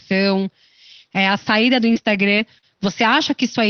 coleção, é, a saída do Instagram. Você acha que isso